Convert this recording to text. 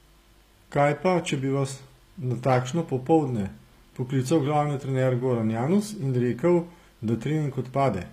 Kaj pa, če bi vas na takšno popoldne poklical glavni trener Goran Janus in rekel, da trening odpade?